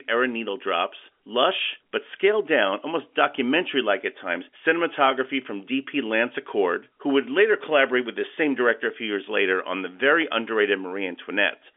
era needle drops, lush, but scaled down, almost documentary like at times, cinematography from DP Lance Acord, who would later collaborate with the same director a few years later on the very underrated Marie Antoinette.